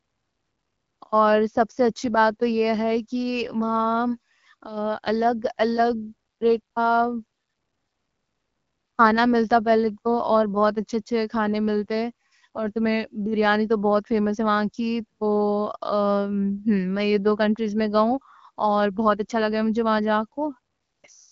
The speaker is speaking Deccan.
اور سب سے اچھی بات تو یہ ہے کہ وہاں کھانا ملتے، بہت اچھے اچھے کھانا ملتے۔ بریانی تو بہت فیمس ہے وہاں کی تو میں یہ دو کنٹریز میں گوں اور بہت اچھا لگا اور مجھے بہت اچھا لگا۔ وہاں جاکو۔